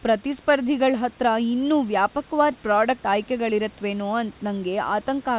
ಪ್ರತಿಸ್ಪರ್ಧಿಗಳ್ ಹತ್ರ ಇನ್ನೂ ವ್ಯಾಪಕ್ವಾದ್‌ ಪ್ರಾಡಕ್ಟ್ ಆಯ್ಕೆಗಳಿರತ್ವೇನೋ ಅಂತ ನಂಗ್ ಆತಂಕ